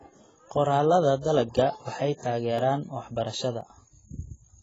Qoraallada dalagga waxay taageeraan waxbarashada.